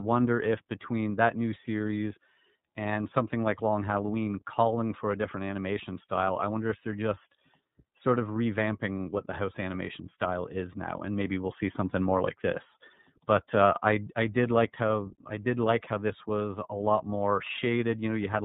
wonder if between that new series and something like Long Halloween calling for a different animation style, I wonder if they're just sort of revamping what the house animation style is now and maybe we'll see something more like this. But uh, I I did like how I did like how this was a lot more shaded. You know, you had a